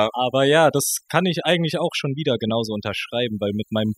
Aber ja, das kann ich eigentlich auch schon wieder genauso unterschreiben, weil mit meinem